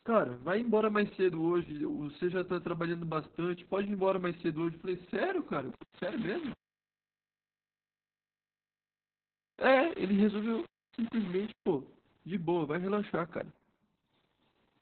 cara, vai embora mais cedo hoje, você já tá trabalhando bastante, pode ir embora mais cedo hoje. Eu falei, sério, cara? Sério mesmo? É, ele resolveu simplesmente, pô, de boa, vai relaxar, cara.